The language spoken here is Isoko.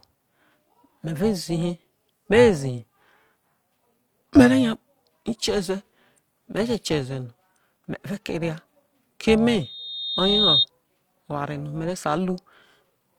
me ve ziye me je ziye me re nya kie̠ze̠ me je kie̠ze̠ no̠ me̠ re̠ keria keme oye ho oware no une re sai hi